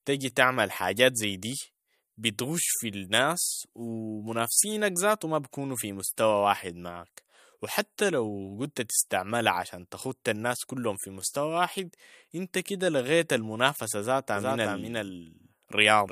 تجي تعمل حاجات زي دي بتغش في الناس و منافسينك ذاتو و ما بكونوا في مستوى واحد معاك و حتى لو قلت تستعملها عشان تخت الناس كلهم في مستوى واحد انت كده لغيت المنافسة ذاتها من الرياضة.